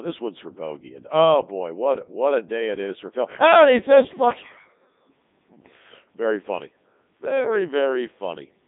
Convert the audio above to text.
this one's for Bogey, and oh boy, what what a day it is for Phil. and he says fuck. Very funny. Very, very funny.